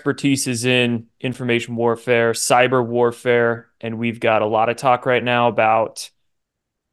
expertise is in information warfare, cyber warfare, and we've got a lot of talk right now about